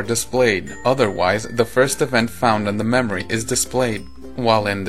displayed, otherwise the first event found in the memory is displayed. While in